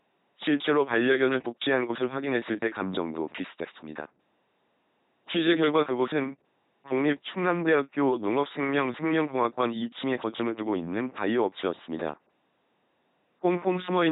실제로 반려견을 복제한 곳을 확인했을 때 감정도 비슷했습니다. 취재 결과 그곳은 국립 충남대학교 농업생명생명공학관 2층에 거점을 두고 있는 바이오 업체였습니다. 꽁꽁 숨어